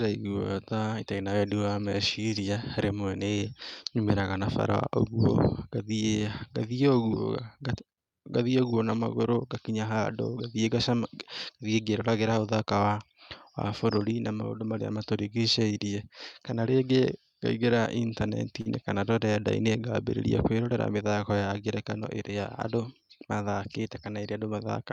ndĩraigua ta ndĩ na wendi wa meciria, rĩmwe nĩ nyumĩraga na bara o uguo ngathiĩ na magũrũ ngakinya handũ, ngathiĩ ngĩroragĩra ũthaka wa bũrũri na maũndũ marĩa matũrigicĩirie kana rĩngĩ ngaingĩra intaneti-inĩ kana rũrenda-inĩ ngambĩrĩria kwĩrorera mĩthako ya ngerekano ĩrĩa andũ mathakĩte kana ĩrĩa andũ mathakaga,